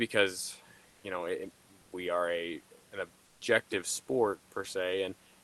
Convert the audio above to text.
because you know it, we are a an objective sport per se and